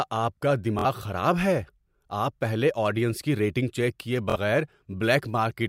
آپ کا دماغ خراب ہے؟ آپ پہلے آڈیئنس کی ریٹنگ چیک کیے بغیر بلیک مارکیٹ